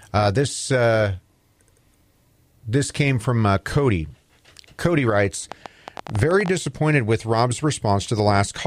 Uh, this uh, this came from uh, Cody. Cody writes, very disappointed with Rob's response to the last